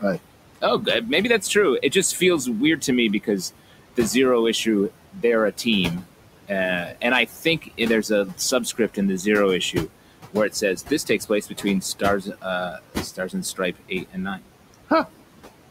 But Oh, maybe that's true. It just feels weird to me because the zero issue, they're a team. Uh, and I think there's a subscript in the zero issue where it says this takes place between stars, uh, stars and stripe eight and nine. Huh.